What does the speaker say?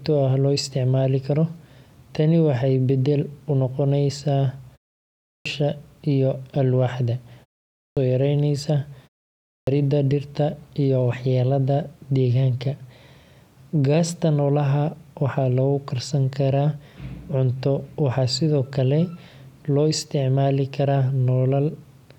ah loo isticmaali karo. Tani waxay beddel u noqotaa dhuxusha iyo alwaaxda, yareyneysa jaridda dhirta iyo waxyeelada deegaanka. Gaasta noolaha waxaa lagu karsan karaa cunto, waxaa sidoo kale loo isticmaali karaa nalal